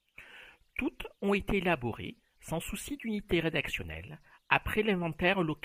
Toutes ont été élaborées, sans souci d’unité rédactionnelle, après l’inventaire